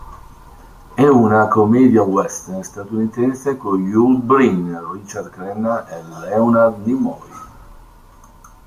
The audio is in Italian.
È una commedia western statunitense con Yul Brynner, Richard Crenna e Leonard Nimoy.